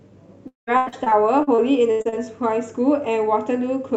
Mirage Tower Holy Innocents' High School and Waterloo